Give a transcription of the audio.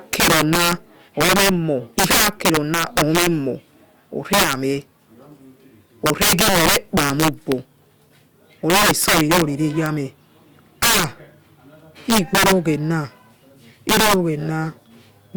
kere ola omie mor ore ame ore ghe me ore kpa mo obo ore itso orare yanie yai eli guere oghena oghena